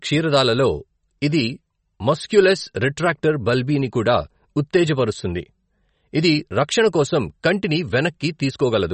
క్షీరదాలలో, ఇది musculus retractor బల్బీని కూడా ఉత్తేజకపరుస్తుంది, ఇది రక్షణ కోసం కంటిని వెనక్కి తీసుకోగలదు.